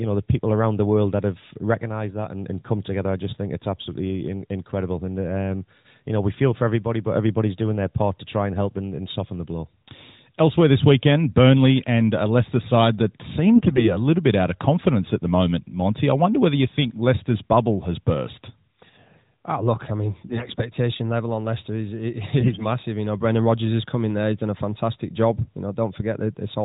you know the people around the world that have recognised that and, and come together, I just think it's absolutely in, incredible. And um, you know we feel for everybody, but everybody's doing their part to try and help and, and soften the blow. Elsewhere this weekend, Burnley and a Leicester side that seem to be a little bit out of confidence at the moment. Monty, I wonder whether you think Leicester's bubble has burst. Ah, look, I mean, the expectation level on Leicester is is massive. You know, Brendan Rodgers has come in there; he's done a fantastic job. You know, don't forget that they sold